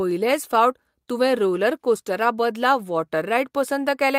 पयलेच फावट तुवें रोलरकोस्टरा बदला वॉटर रायड पसंत केलें